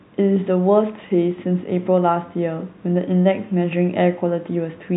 it is the worst haze since April last year when the index measuring air quality was